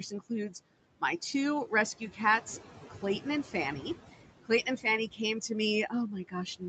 includes my two rescue cats, Clayton and Fanny. Clayton and Fanny came to me, oh my gosh,